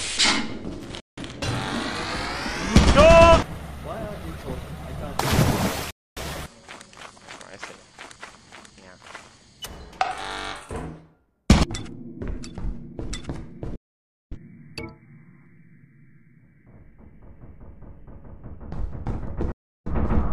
No! Why are you talking? I can't oh, I see. Yeah.